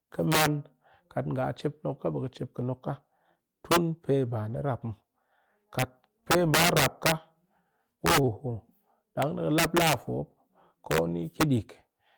ka maan kaat nga a cep nok ka ɓe ka cep ka nok ka tun pee ba ni rap muw, kat pe ba rap ka ohoho! Ɗang ni kalap laa fi mop ko ni yi ki ɗik